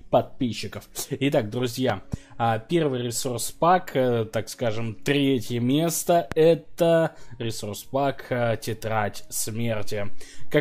подписчиков. Итак, друзья, а, первый ресурс пак, э, так скажем, третье место, это ресурс пак э, «Тетрадь смерти». Как